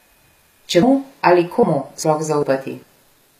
Čemu ali komu sploh zaupati?